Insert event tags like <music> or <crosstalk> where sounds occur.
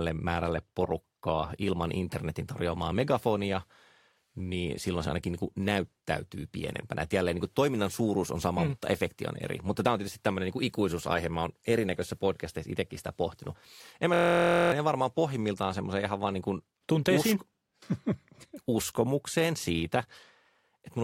määrälle porukkaa ilman internetin tarjoamaa megafonia, niin silloin se ainakin niin näyttäytyy pienempänä. Et jälleen niin toiminnan suuruus on sama, mm. mutta efekti on eri. Mutta tämä on tietysti tämmöinen niin ikuisuusaihe. Mä oon erinäköisissä podcasteissa itsekin sitä pohtinut. En mä menee varmaan pohjimmiltaan semmoiseen ihan vaan niin kuin Tunteisiin. Usk- <laughs> uskomukseen siitä, että mulla